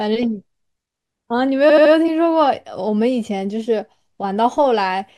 反正。啊，你没有听说过？呃我们以前就是玩到后来